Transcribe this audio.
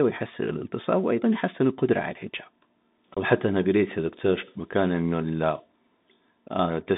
ويحسن الانتصاب وأيضا يحسن القدرة على الحجاب طب حتى أنا قريت يا دكتور مكان إنه آه،